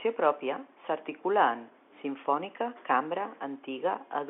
pròpia s'articula en: simfònica, cambra, antiga,